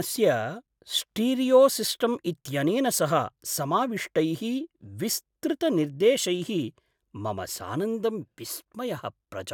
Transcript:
यानस्य स्टीरियोसिस्टम् इत्यनेन सह समाविष्टैः विस्तृतनिर्देशैः मम सानन्दं विस्मयः